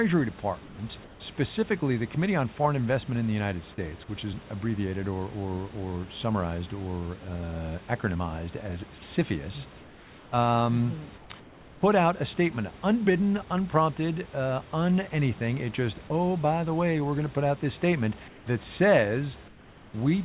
Treasury Department, specifically the Committee on Foreign Investment in the United States, which is abbreviated or, or, or summarized or uh, acronymized as CFIUS, um, mm-hmm put out a statement, unbidden, unprompted, uh, un anything. It just, oh, by the way, we're going to put out this statement that says, we